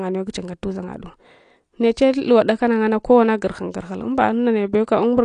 ungane gujenliabuzangadu neche lunwa ɗakana ngana kwana gurghun gurhul umba unbewkam